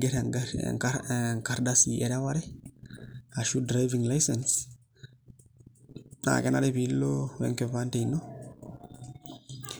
aiger enkardasi ereware, ashu driving licence, naa kenare pilo enkipande ino,